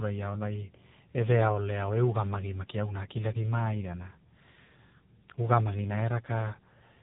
aonai, e veaole o e ugamagi maki auna a kilagi. maairana. Ugamagina e raka,